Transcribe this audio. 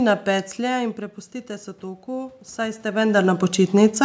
na peclje in prepustite se toku, saj ste vendar na počitnicah!